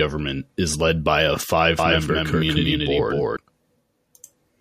government is led by a five-member county board.